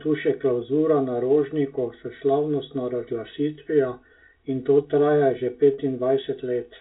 tu še klavzura na Rožniku s slavnostno razglasitvijo in to traja že petindvajset let.